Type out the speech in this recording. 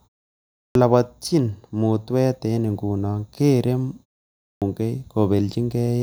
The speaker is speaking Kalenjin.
Kolapatchin mutwot eng nguno kerei bungei kobelchinkei